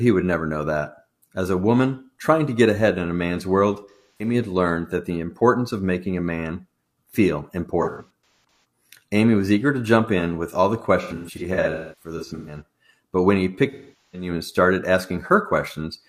he would never know that. As a woman trying to get ahead in a man's world, had learned that the importance of making a man feel important. Amy was eager to jump in with all the questions she had for this man, but when he picked and started asking her questions,